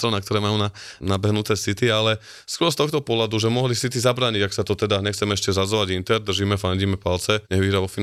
na ktoré majú na, nabehnuté City, ale skôr z tohto pohľadu, že mohli City zabrániť, ak sa to teda nechceme ešte zazovať Inter, držíme, fandíme palce práce, nevyhral vo finále